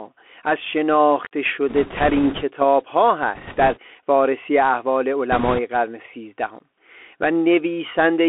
از شناخته شده ترین کتاب ها هست در وارسی احوال علمای قرن سیزدهم و نویسنده